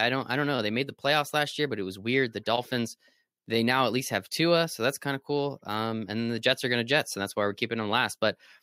I don't I don't know. They made the playoffs last year, but it was weird. The Dolphins they now at least have Tua, so that's kind of cool. Um, and the Jets are going to Jets, and that's why we're keeping them last. But